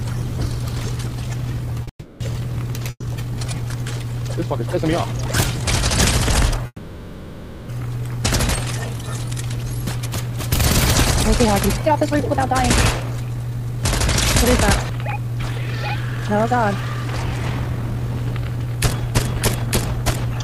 This fucker's pissing me off. I don't see how I can get off this roof without dying. What is that? Oh god.